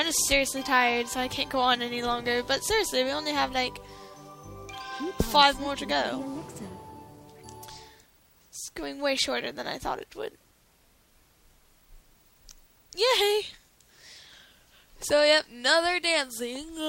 just seriously tired, so I can't go on any longer. But seriously, we only have like five more to go. It's going way shorter than I thought it would. Yay! So, yep, another dancing